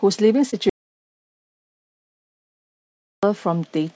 whose living situation from data